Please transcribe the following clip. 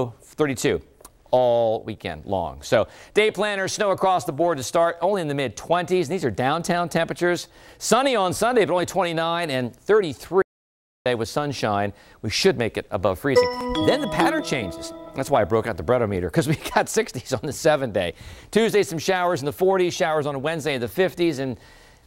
32 all weekend long. So, day planners, snow across the board to start, only in the mid 20s. These are downtown temperatures. Sunny on Sunday, but only 29 and 33 Monday with sunshine. We should make it above freezing. Then the pattern changes. That's why I broke out the breadometer because we got 60s on the seven day. Tuesday, some showers in the 40s, showers on Wednesday in the 50s, and